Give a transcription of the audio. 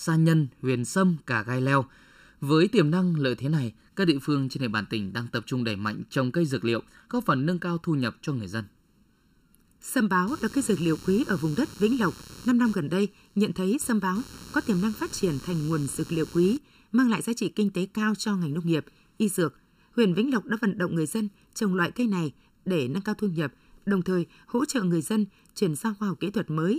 Sa Nhân, Huyền Sâm, cà Gai Leo. Với tiềm năng lợi thế này, các địa phương trên địa bàn tỉnh đang tập trung đẩy mạnh trồng cây dược liệu, góp phần nâng cao thu nhập cho người dân. Sâm báo là cây dược liệu quý ở vùng đất Vĩnh Lộc. 5 năm gần đây, nhận thấy sâm báo có tiềm năng phát triển thành nguồn dược liệu quý, mang lại giá trị kinh tế cao cho ngành nông nghiệp, y dược huyện Vĩnh Lộc đã vận động người dân trồng loại cây này để nâng cao thu nhập, đồng thời hỗ trợ người dân chuyển sang khoa học kỹ thuật mới